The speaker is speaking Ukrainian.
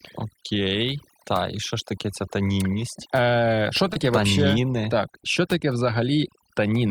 Окей. Та, і що ж таке ця танінність? Е, Що таке вообще? Так, що таке взагалі таніни?